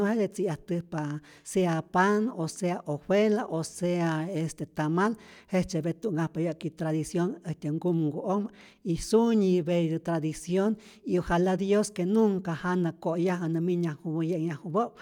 jete tzi'yajtäjpa sea panh, o sea ofela o sea este tamal, jejtzyetä sä'nhajpa yä'ki tradicion äjtyä nkumku'ojmä y sunyipe yä tradicion y ojala dios que nunca jana ko'yajä, nä minyaju ye'nhyajupä'